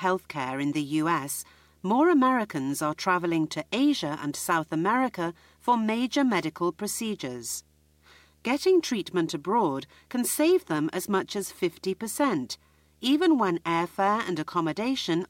healthcare in the US, more Americans are travelling to Asia and South America for major medical procedures. Getting treatment abroad can save them as much as 50%, even when airfare and accommodation